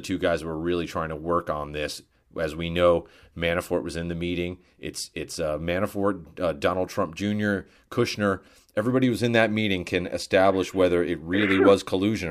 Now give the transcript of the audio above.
two guys who are really trying to work on this as we know, Manafort was in the meeting. It's it's uh, Manafort, uh, Donald Trump Jr., Kushner. Everybody was in that meeting can establish whether it really was collusion